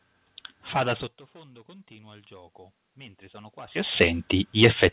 Fa da sottofondo continuo al gioco, mentre sono quasi assenti gli effetti